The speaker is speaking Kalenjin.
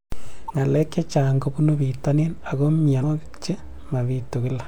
Ng'alek chechang' kopunu pitonin ako mianwogik che mapitu kila